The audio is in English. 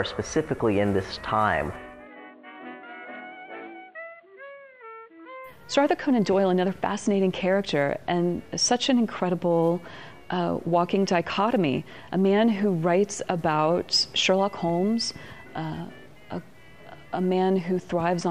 specifically in this time. So Arthur Conan Doyle, another fascinating character and such an incredible uh, walking dichotomy. A man who writes about Sherlock Holmes, uh, a, a, man who thrives